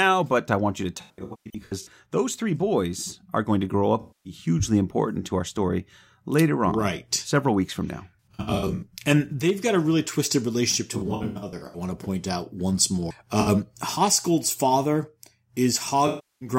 now, but I want you to tuck it away because those three boys are going to grow up hugely important to our story later on. Right. Several weeks from now. Um, and they've got a really twisted relationship to one another, I want to point out once more. Um, Hoskold's father is Hogni